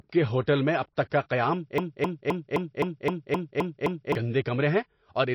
کے ہوٹل میں اب تک کا قیام ایک گندے کمرے ہیں اور